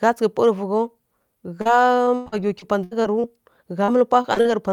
ghá tsǝghǝ pawa rǝ vǝ ghaw ghá mpa gyiw kyi pwa ndza gha rǝw, ghá mǝlǝ pwa hanǝ